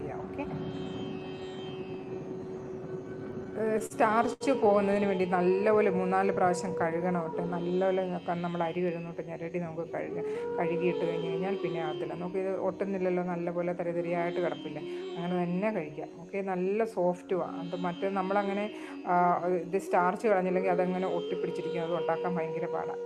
ചെയ്യാം okay starch പോകുന്നതിന് വേണ്ടി നല്ലപോലെ മൂന്നാല് പ്രാവശ്യം കഴുകണം കേട്ടോ നല്ലപോലെ നമ്മൾ അരി കഴുകുന്നോട്ട് ഞെരടി നമുക്ക് കഴുക കഴുകിയിട്ട് കഴിഞ്ഞ് കഴിഞ്ഞാൽ പിന്നെ ആകത്തില്ല നമുക്ക് ഇത് ഒട്ടുന്നില്ലല്ലോ നല്ലപോലെ തരിതരിയായിട്ട് കിടപ്പില്ല അങ്ങനെ തന്നെ കഴിക്കാം ഓക്കെ നല്ല സോഫ്റ്റുമാണ് അത് മറ്റേ നമ്മളങ്ങനെ ഇത് സ്റ്റാർച്ച് കളഞ്ഞില്ലെങ്കിൽ അതങ്ങനെ ഒട്ടിപ്പിടിച്ചിരിക്കും അത് ഉണ്ടാക്കാൻ ഭയങ്കര പാടാണ്